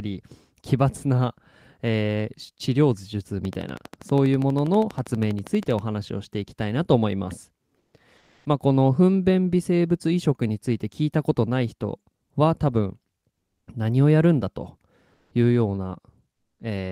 り奇抜な、えー、治療術みたいなそういうものの発明についてお話をしていきたいなと思います。まあ、この糞便微生物移植について聞いたことない人は多分何をやるんだというような、